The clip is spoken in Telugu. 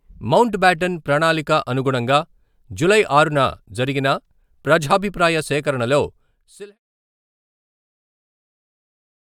మౌంట్ బాటన్ ప్రణాళిక అనుగుణంగా జూలై ఆరున జరిగిన ప్రజాభిప్రాయ సేకరణలో సిల్హెట్ ఓటర్లు తూర్పు బెంగాల్లో చేరడానికి